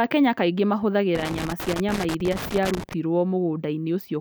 a Kenya kaingĩ mahũthagĩra nyama cia nyama iria ciarutĩirũo mũgũnda-inĩ ũcio